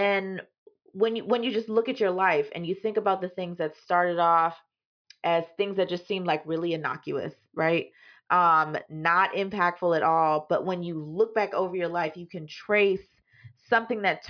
then when you when you just look at your life and you think about the things that started off as things that just seem like really innocuous, right? Um, not impactful at all. But when you look back over your life, you can trace something that